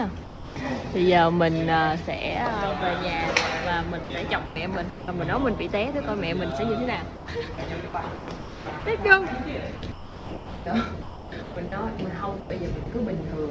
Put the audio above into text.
thì giờ mình à, sẽ à, về nhà và mình sẽ chọc mẹ mình và mình nói mình bị té thử coi mẹ mình sẽ như thế nào biết không mình nói mình không bây giờ mình cứ bình thường